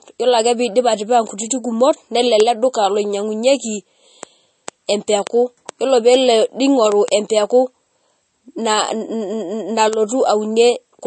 yiolo ake peidip atipika nkutiti ngumot nelo eleduka loinyangunyieki empeku, yiolo pelo eleduka ningoru empeku nalotu aunie